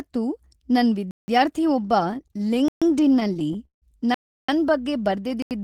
ಇವತ್ತು ನನ್ ವಿದ್ಯಾರ್ಥಿ ಒಬ್ಬ ಲಿಂಕ್ಡ್ಇನ್ನಲ್ಲಿ ನನ್ ಬಗ್ಗೆ ಬರ್ದಿದ್ದಿದ್‌